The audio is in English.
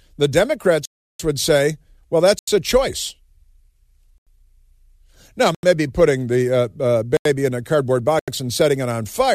The Democrats would say, well, that's a choice. Now, maybe putting the uh, uh, baby in a cardboard box and setting it on fire,